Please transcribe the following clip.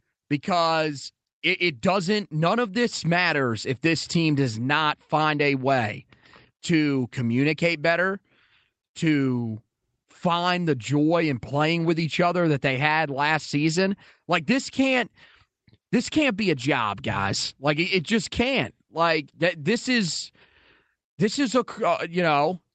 because it, it doesn't none of this matters if this team does not find a way to communicate better, to find the joy in playing with each other that they had last season. Like this can't this can't be a job, guys. Like it, just can't. Like that. This is this is a uh, you know.